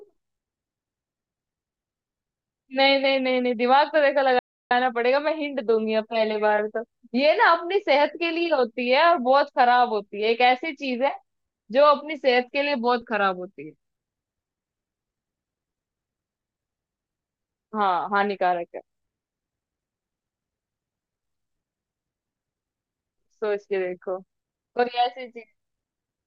नहीं नहीं नहीं नहीं दिमाग तो देखो लगाना पड़ेगा मैं हिंट दूंगी अब पहले बार तो ये ना अपनी सेहत के लिए होती है और बहुत खराब होती है एक ऐसी चीज है जो अपनी सेहत के लिए बहुत खराब होती है हाँ हानिकारक है सोच के देखो कोई ऐसी चीज